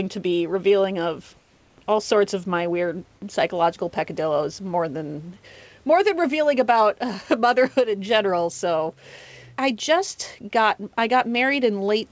to be revealing of all sorts of my weird psychological peccadillos more than more than revealing about uh, motherhood in general so i just got i got married in late